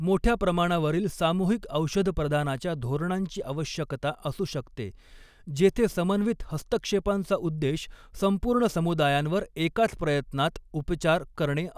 मोठ्या प्रमाणावरील सामूहिक औषध प्रदानाच्या धोरणांची आवश्यकता असू शकते, जेथे समन्वित हस्तक्षेपांचा उद्देश संपूर्ण समुदायांवर एकाच प्रयत्नात उपचार करणे